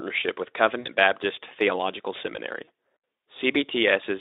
partnership with Covenant Baptist Theological Seminary. CBTS is